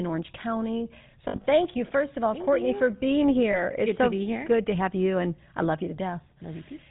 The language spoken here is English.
in Orange County. So thank you, first of all, thank Courtney, you. for being here. It's good so to be here. good to have you, and I love you to death. Love you too.